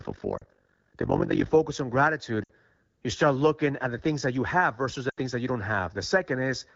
for? The moment that you focus on gratitude, you start looking at the things that you have versus the things that you don't have. The second is